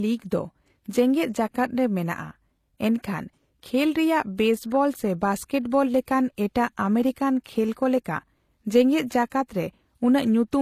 league ᱫᱚ ᱡᱮᱜᱮᱫ ᱡᱟᱠᱟᱫ ᱨᱮ ᱢᱮᱱᱟᱜᱼᱟ, ᱮᱱᱠᱷᱟᱱ ᱠᱷᱮᱞ ᱨᱮᱭᱟᱜ ᱵᱮᱥᱵᱚᱞ ᱥᱮ ᱵᱟᱥᱠᱮᱴᱵᱚᱞ ᱞᱮᱠᱟᱱ ᱮᱴᱟᱜ ᱟᱢᱮᱨᱤᱠᱟᱱ ᱠᱷᱮᱞ ᱠᱚ ᱞᱮᱠᱟ ᱡᱮᱜᱮᱫ ᱡᱟᱠᱟᱛ ᱨᱮ ᱩᱱᱟᱹᱜ ᱧᱩᱛᱩᱢ